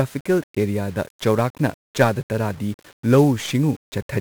Geographical ꯑꯦꯔꯤꯌꯥꯗ ꯆꯧꯔꯥꯛꯅ ꯆꯥꯗ ꯇꯔꯥꯗꯤ ꯂꯧꯎ ꯁꯤꯡꯎ ꯆꯠꯊꯔꯤ꯫